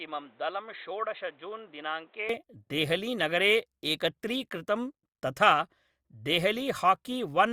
अन्तिमं दलं षोडश जून् दिनाङ्के देहलीनगरे एकत्रीकृतं तथा देहलीहाकी वन्